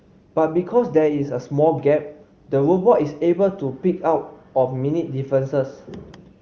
but because there is a small gap the robot is able to pick up on minute differences